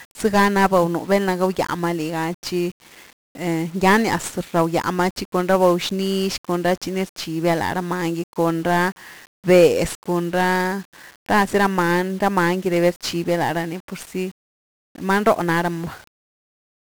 zega na bawnuh, velna gawgya ma liga tchi ngyaniaz rawgya ma, tchi cun ra baw-nix, cun ra tchi ni rchibia la ra many gy cun ra béehz, cun ra, ra zy ra many ra many gy rebia rchibia lá rani purzy many róh ná rama vá.